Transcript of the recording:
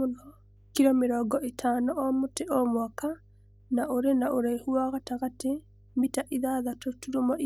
mũno (kilo mĩrongo ĩtano o mũtĩ o mwaka) na ũrĩ na ũraihu wa gatagatĩ (mita ithathatũ tũrumo